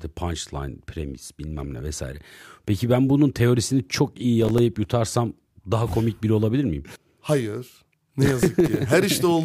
İşte punchline, premis bilmem ne vesaire. Peki ben bunun teorisini çok iyi yalayıp yutarsam daha komik biri olabilir miyim? Hayır. Ne yazık ki. Her işte olduğu